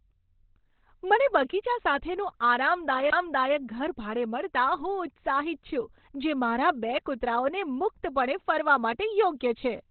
મને બગીચા સાથેનું આરામદાયક ઘર ભાડે મળતાં હું ઉત્સાહિત છું, જે મારા બે કૂતરાઓને મુક્તપણે ફરવા માટે યોગ્ય છે.